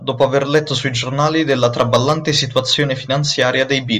dopo aver letto sui giornali della traballante situazione finanziaria dei